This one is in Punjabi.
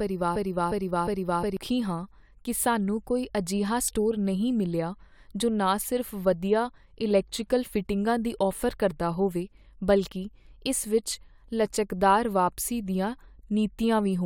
ਦੁੱਖੀ ਹਾਂ ਕੀ ਸਾਨੂੰ ਕੋਈ ਅਜਿਹਾ ਸਟੋਰ ਨਹੀਂ ਮਿਲਿਆ ਜੋ ਨਾ ਸਿਰਫ਼ ਵਧੀਆ ਇਲੈਕਟ੍ਰੀਕਲ ਫਿਟਿੰਗਾਂ ਦੀ ਔਫ਼ਰ ਕਰਦਾ ਹੋਵੇ ਬਲਕਿ ਇਸ ਵਿੱਚ ਲਚਕਦਾਰ ਵਾਪਸੀ ਦੀਆਂ ਨੀਤੀਆਂ ਵੀ